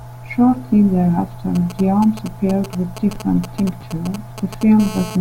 Shortly thereafter, the arms appeared with different tinctures; the field was